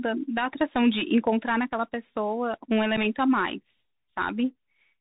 da, da atração, de encontrar naquela pessoa um elemento a mais, sabe?